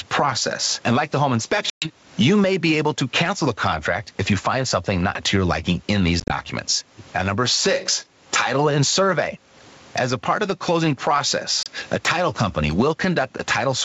process. And like the home inspection, you may be able to cancel the contract if you find something not to your liking in these documents. And number six, title and survey. As a part of the closing process, a title company will conduct a title